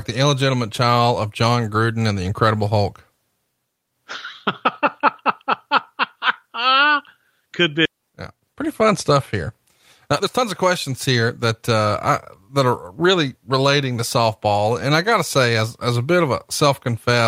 the illegitimate child of Jon Gruden and the Incredible Hulk? Could be. Yeah, pretty fun stuff here. Uh, there's tons of questions here that uh, I, that are really relating to softball, and I gotta say, as as a bit of a self-confessed